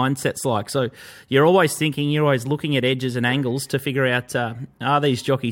mindset's like. So you're always thinking, you're always looking at edges and angles to figure out uh, are these jockeys